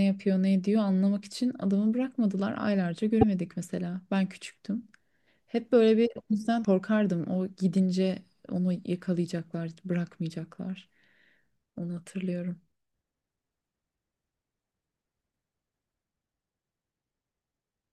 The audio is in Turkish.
yapıyor ne ediyor anlamak için adamı bırakmadılar. Aylarca göremedik mesela. Ben küçüktüm. Hep böyle bir o yüzden korkardım. O gidince onu yakalayacaklar, bırakmayacaklar. Onu hatırlıyorum.